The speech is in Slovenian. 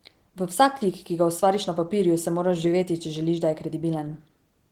V vsak lik, ki ga ustvariš na papirju, se moraš vživeti, če želiš, da je kredibilen.